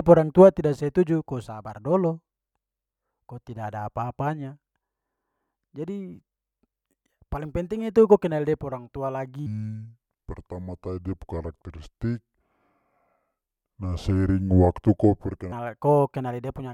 pu orang tua tidak setuju, ko sabar dolo, ko tidak ada apa-apanya. Jadi, paling penting itu ko kenal de pu orang tua lagi. Pertama tadi dia punya karakteristik. Nah, seiring waktu ko perkenal- ko kenali dia punya